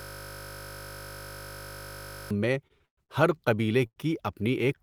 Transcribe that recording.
میں ہر قبیلے کی اپنی ایک